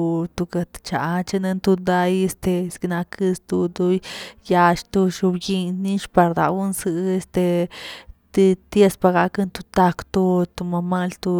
to gatchache to daye este nake sto doy to yall to shob yinꞌ nillꞌ par dawensiꞌ de este te ties pagaken to takw to to mal- mal